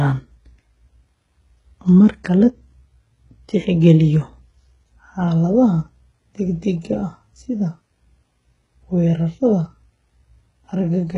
marka la tixgeliyo xaaladaha degdegga ah sida weerarada